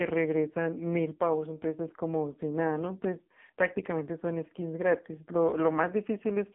regresan mil pavos, entonces es como si nada, ¿no? Entonces prácticamente son skins gratis. Lo, lo más difícil es